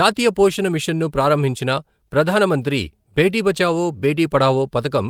జాతీయ పోషణ మిషన్ ను ప్రారంభించిన ప్రధాన మంత్రి బేటీ బచావో బేటీ పఢావో పథకం